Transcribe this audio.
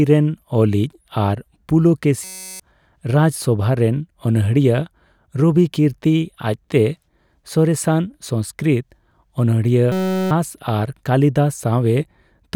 ᱨᱮᱱ ᱚᱞᱤᱡ ᱟᱨ ᱯᱩᱞᱚᱠᱮᱥᱤᱭᱟᱜ ᱨᱟᱡᱽᱥᱚᱵᱷᱟ ᱨᱮᱱ ᱚᱱᱚᱬᱦᱤᱭᱟᱹ ᱨᱚᱵᱤᱠᱤᱨᱛᱤ ᱟᱡᱽᱛᱮ ᱥᱚᱨᱮᱥᱟᱱ ᱥᱚᱝᱥᱠᱨᱤᱛ ᱚᱱᱚᱬᱦᱤᱭᱟᱹ ᱵᱷᱟᱥ ᱟᱨ ᱠᱟᱞᱤᱫᱟᱥ ᱥᱟᱣᱮ